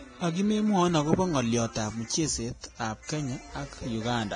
akimwawo akobo ngoliot ab mchezet av kenya ak uganda